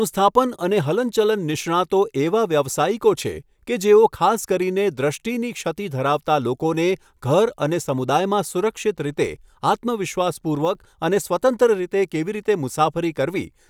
અનુસ્થાપન અને હલનચલન નિષ્ણાતો એવા વ્યાવસાયિકો છે કે જેઓ ખાસ કરીને દૃષ્ટિની ક્ષતિ ધરાવતા લોકોને ઘર અને સમુદાયમાં સુરક્ષિત રીતે, આત્મવિશ્વાસપૂર્વક અને સ્વતંત્ર રીતે કેવી રીતે મુસાફરી કરવી